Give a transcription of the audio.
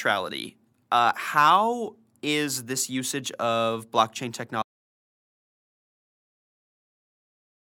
neutrality, uh, how is this usage of blockchain technology